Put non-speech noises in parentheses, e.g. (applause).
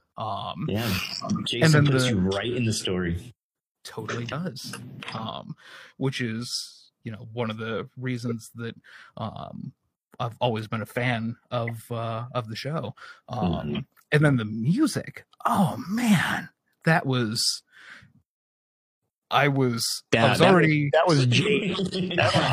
Um, yeah, Jason puts the, you right in the story. Totally does, um, which is you know one of the reasons that um, I've always been a fan of uh, of the show. Um, mm-hmm. And then the music, oh man, that was I was, I was that, already. That was (laughs) J.